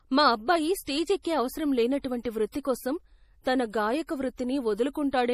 మా అబ్బాయి స్టేజ్ ఎక్కే అవసరం లేనటువంటి వృత్తి కోసం తన గాయక వృత్తిని వదులుకుంటాడేమో